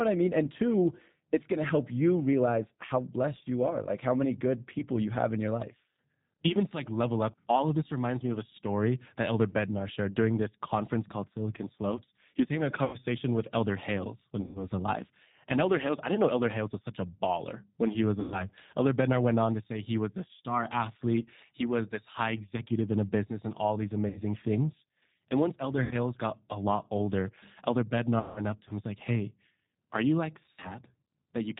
what I mean? And two, it's going to help you realize how blessed you are, like how many good people you have in your life. Even to like level up, all of this reminds me of a story that Elder Bednar shared during this conference called Silicon Slopes. He was having a conversation with Elder Hales when was alive. And Elder Hales, I didn't know Elder Hales was such a baller when he was Elder Bednar went on to say he was the star athlete, he was this high executive in a business and all these amazing things. And once Elder Hales got a lot older, Elder Bednar up to him and was like, Hey, are you like sad? that you